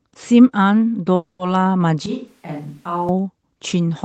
Sim Ann Dollah Majid and Ow Chin